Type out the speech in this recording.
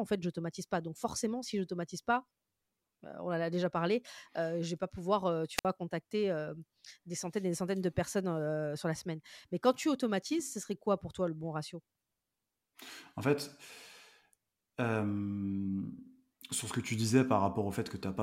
en fait, j'automatise pas. Donc, forcément, si je j'automatise pas, on en a déjà parlé, je ne vais pas pouvoir, tu vois, contacter des centaines et des centaines de personnes sur la semaine. Mais quand tu automatises, ce serait quoi pour toi le bon ratio En fait sur ce que tu disais par rapport au fait que tu n'as pas